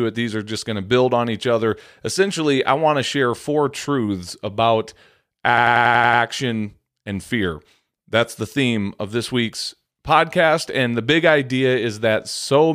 it. These are just going to build on each other. Essentially, I want to share four truths about action and fear. That's the theme of this week's podcast. And the big idea is that so